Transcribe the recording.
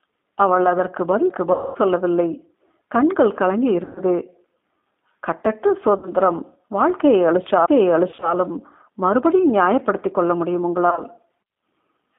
அவள் அதற்கு சொல்லவில்லை கண்கள் கலங்கி இருந்தது கட்டற்ற சுதந்திரம் வாழ்க்கையை அழிச்சாலும் மறுபடியும் நியாயப்படுத்தி கொள்ள முடியும் உங்களால்